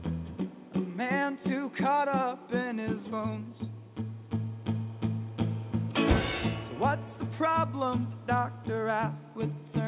A man too caught up in his wounds. So, what's the problem? The doctor asked with